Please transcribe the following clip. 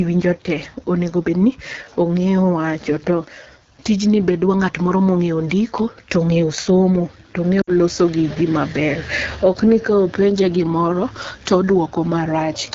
winjo te. Onego bed ni ongeyo wacho, to tijni be dwaro ngat ma ongeyo ndiko to ongeyo somo to ongeyo loso gi ji ma ber ok ni ka openje gi moro to odwuoko ma rach